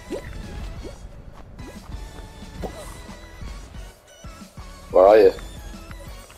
where are you?